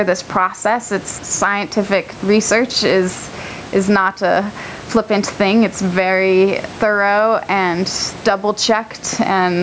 this process it's scientific research is is not a flippant thing it's very thorough and double checked and